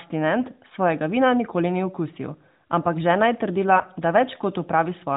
abstinent, svojega vina nikoli ni okusil, ampak žena je trdila, da več kot opravi svojo